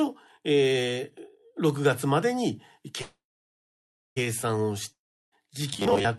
を、えー、6月までに計算をし次期の役